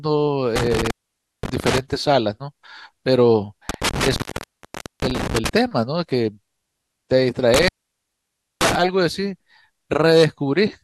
mundo diferentes salas, ¿no? Pero tema, ¿no? Que te distraes, algo y decís, redescubrís,